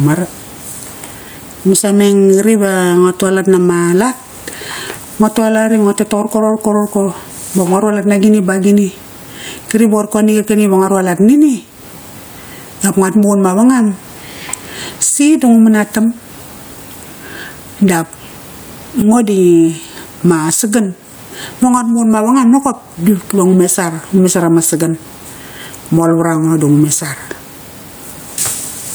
Mamar. Ngu sameng qri va ngua tualat nama lat, ngua tualat i ngua tet toqorko, raqorko, raqorka. Baqop ngua rualat nagini ba agini. Qri ba qoir koni qarkini va ngua rualat nini, dap nguat muqun mavangam, si da ngu manatam. Dap, ngo di, ma sagam, va nguat muqun mavangam nokop, divepki ngu mesar, ngu mesar ama sagan. Mol varango da ngu mesar.